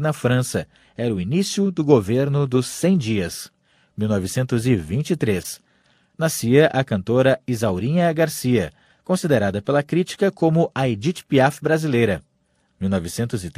na França. Era o início do governo dos 100 dias. 1923. Nascia a cantora Isaurinha Garcia, considerada pela crítica como a Edith Piaf brasileira. 1932